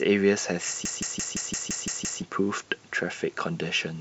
areas has since improved traffic conditions